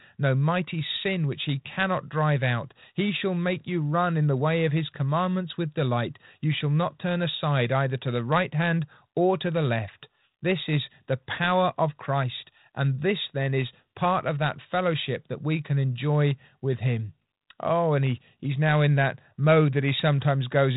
no mighty sin which he cannot drive out. He shall make you run in the way of his commandments with delight. You shall not turn aside either to the right hand or to the left. This is the power of Christ. And this then is part of that fellowship that we can enjoy with Him. Oh, and he, he's now in that mode that he sometimes goes